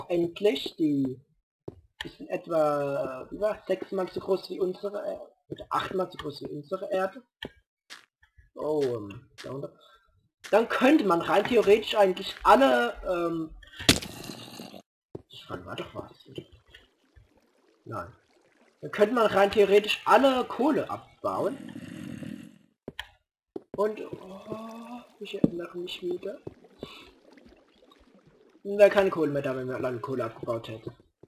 auch endlich, die ist in etwa, wie war, sechsmal so groß wie unsere, äh, oder achtmal so groß wie unsere Erde. Oh, ähm, Dann könnte man rein theoretisch eigentlich alle, ähm, war doch was, Nein. Dann könnte man rein theoretisch alle Kohle abbauen. Und, oh, ich erinnere mich wieder. wäre keine Kohle mehr da, wenn wir alle Kohle abgebaut hätten.